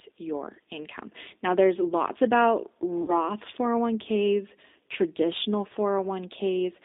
your income. Now, there's lots about Roth 401ks, traditional 401ks.